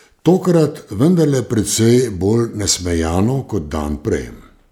Tokrat vendarle precej bolj nasmejano kot dan prej.